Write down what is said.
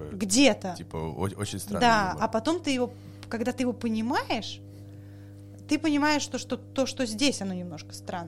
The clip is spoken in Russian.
Где-то. Типа очень странный. Да, юмор. а потом ты его, когда ты его понимаешь, ты понимаешь, что, что то, что здесь, оно немножко странное,